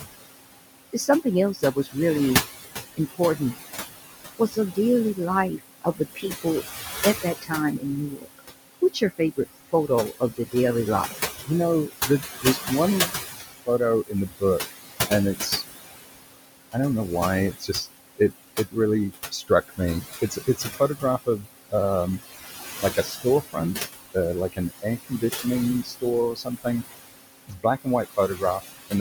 Something else that was really important was the daily life of the people at that time in Newark. What's your favorite photo of the daily life? You know, the, there's one photo in the book, and it's I don't know why it's just it it really struck me. It's it's a photograph of um, like a storefront, uh, like an air conditioning store or something, it's black and white photograph, and